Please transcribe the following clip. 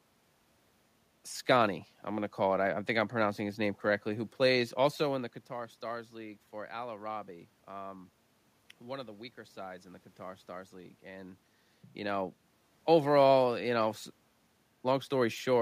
Msakni. I'm going to call it. I, I, think I'm pronouncing his name correctly. Who plays also in the Qatar Stars League for Al Arabi, um, one of the weaker sides in the Qatar Stars League. And you know, overall, you know, long story short,